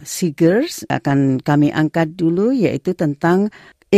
Sigers, akan kami angkat dulu yaitu tentang